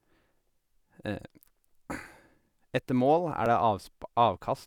Etter mål er det avsp avkast